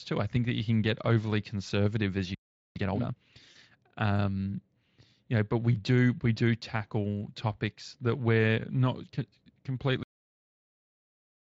too. I think that you can get overly conservative as you get mm. older. Mm. Um, you know, but we do we do tackle topics that we're not c- completely